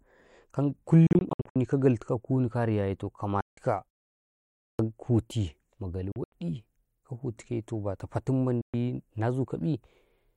kan kullum an gunu ka galau a riga faa galta kunu na riya yee, tehkamatu ka, hutu man gala wadi ka hutu yee, toh bata fati mendi na zukabii,